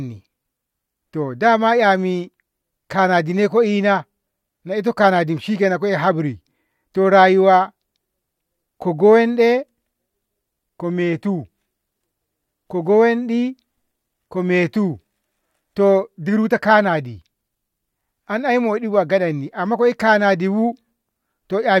dama yami kanadi ne ko ina, na ko iko kanadi shikenan saiko eh habri kogo wanɗe ko metu, kogo wanɗi ko metu to ruta kanadi ai enmoɗibu a gaɗanni amma ko eh kanidibu to yani